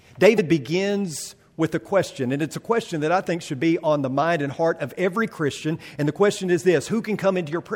David begins with a question, and it's a question that I think should be on the mind and heart of every Christian. And the question is this who can come into your